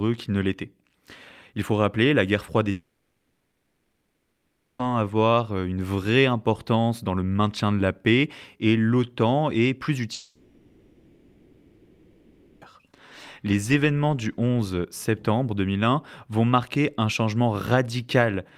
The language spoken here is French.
qu'il ne l'était. Il faut rappeler, la guerre froide est enfin avoir euh, une vraie importance dans le maintien de la paix, et l'OTAN est plus utile les événements du 11 septembre 2001 vont marquer un changement radical